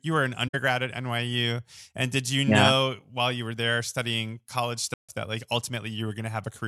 you were an undergrad at NYU. And did you yeah. know while you were there studying college stuff that like ultimately you were going to have a career